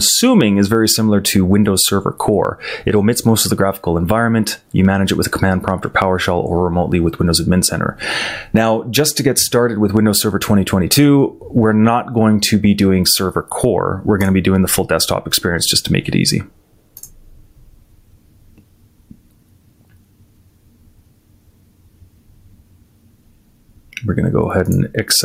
assuming, is very similar to Windows Server Core. It omits most of the graphical environment, you manage it with a command prompt or PowerShell or remotely with Windows Admin Center. Now, just to get started with Windows Server 2022, we're not going to be doing Server Core. We're going to be doing the full desktop experience just to make it easy. We're going to go ahead and accept